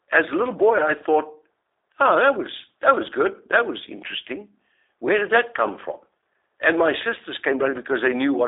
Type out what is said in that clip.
as a little boy, I thought, oh, that was, that was good. That was interesting. Where did that come from? And my sisters came running because they knew what